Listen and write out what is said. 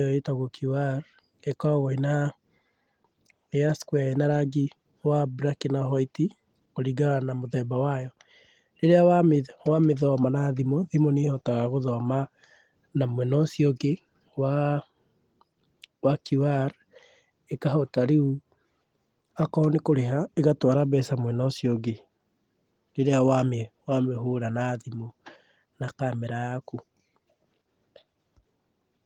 ĩyo ĩtagwo QR ĩkoragwo ĩna, ĩ ya square ĩna rangi wa black na hwaiti kũringana na mũthemba wayo. Rĩrĩa wamĩ, wamĩthoma na thimũ, thimũ nĩ ĩhotaga gũthoma na mwena ũcio ũngĩ w,a wa QR ĩkahota rĩũ akorwo nĩ kũrĩha ĩgatwara mbeca mwena ũcio ũngĩ rĩrĩa wamĩ, wamĩhũra na thimũ na kamera yaku.